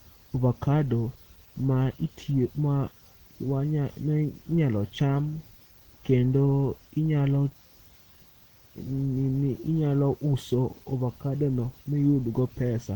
ovakado ma itiyo, ma wanya mi inyalo cham kendo inyalo, inyalo uso ovakadono miyudgo pesa